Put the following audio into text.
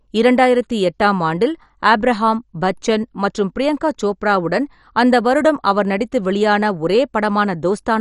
இரண்டாயிரத்து எட்டாம் ஆண்டில், ஆபிரகாம், பச்சன் மற்றும் பிரியங்கா சோப்ராவுடன், அந்த வருடம் அவர் நடித்து வெளியான ஒரே படமான தோஸ்தானா